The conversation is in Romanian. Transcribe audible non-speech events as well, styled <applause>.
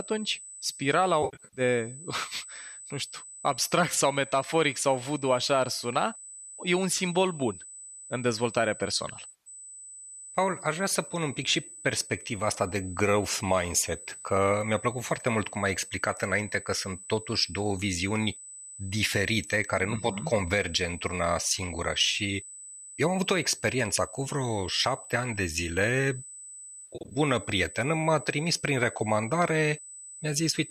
atunci, spirala, oricât de, <laughs> nu știu, abstract sau metaforic sau voodoo așa ar suna, e un simbol bun în dezvoltarea personală. Paul, aș vrea să pun un pic și perspectiva asta de growth mindset, că mi-a plăcut foarte mult cum ai explicat înainte că sunt totuși două viziuni diferite care nu pot mhm. converge într-una singură și eu am avut o experiență cu vreo șapte ani de zile, o bună prietenă m-a trimis prin recomandare, mi-a zis, uite,